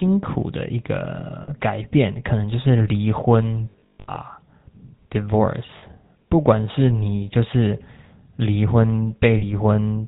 苦的一个改变，可能就是离婚吧，divorce。不管是你就是离婚被婚